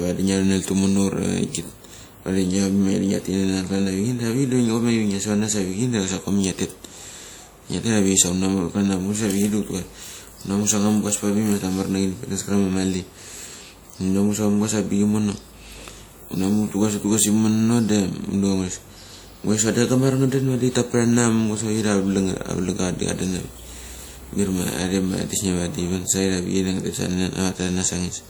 vadi ngiaronel tumono ur agia abik ma vadi ngiarikina nanget klan avichei da vik do kokma nge savanas avichei do sok koma nge tat. Nge tat avik savono, klana muchas avik hunamu sa anga mungas ba bik ma stamar na indipendens klan ma mali, hunamu sa angu mungas klan ma mali. Hunamu hutugas hutugas in mono de nguna angures. Ngures vadi anga gamar nga den vadi tit taprana sok a vicheidoki vadi avanga kaden avik, mir ma are ma vadi tiwansait avichei ura tatrana sangis.